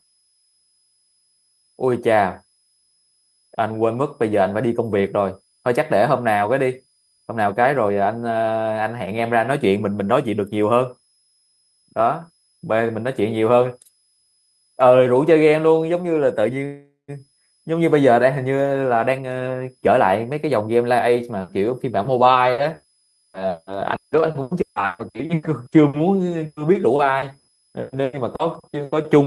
ui chà anh quên mất bây giờ anh phải đi công việc rồi thôi chắc để hôm nào cái đi hôm nào cái rồi anh ờ, anh hẹn em ra nói chuyện mình mình nói chuyện được nhiều hơn đó về mình nói chuyện nhiều hơn ờ rủ chơi game luôn giống như là tự nhiên giống như bây giờ đang hình như là đang ờ, trở lại mấy cái dòng game live age mà kiểu phiên bản mobile á Ờ, anh đó anh cũng chưa làm mà kiểu như chưa, chưa muốn chưa biết rủ ai Ờ, nên mà có có chung